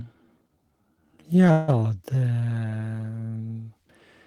Ja, det er